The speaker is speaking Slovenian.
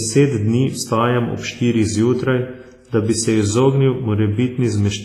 deset dni vstajam ob štirih zjutraj, da bi se izognil morebitni